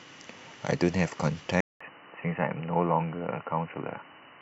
I don't have contacts since I am no longer A counsellor